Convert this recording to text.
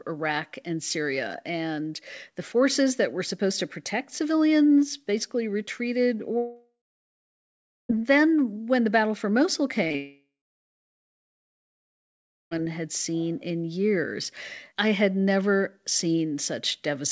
Iraq and Syria. And the forces that were supposed to protect civilians basically retreated or Then, when the battle for Mosul came, had seen in years. I had never seen such